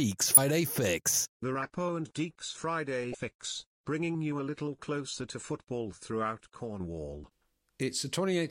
Deacs Friday Fix. The Rappo and Deacs Friday Fix, bringing you a little closer to football throughout Cornwall. It's the 28th